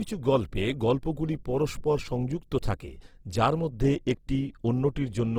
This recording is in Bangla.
কিছু গল্পে, গল্পগুলি পরস্পর সংযুক্ত থাকে, যার মধ্যে একটি অন্যটির জন্য